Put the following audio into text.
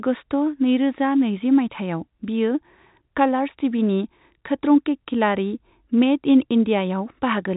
आगस्त नैरोजा नैजि मायथाइयाव, बियो कालार्स टिभिनि खतरों के खिलाड़ी मेड इन इन्डियायाव बाहागो